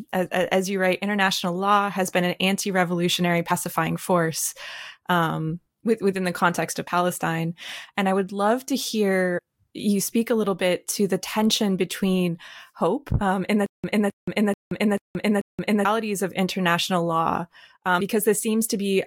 as, as, you write, international law has been an anti-revolutionary pacifying force um, with, within the context of Palestine, and I would love to hear you speak a little bit to the tension between hope um, in the realities of international law, um, because this seems to be